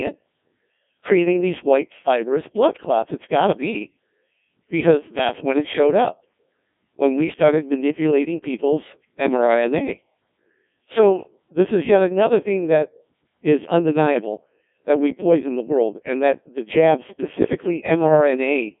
it, creating these white fibrous blood clots. It's got to be because that's when it showed up when we started manipulating people's mRNA. So this is yet another thing that is undeniable that we poison the world and that the jabs, specifically mRNA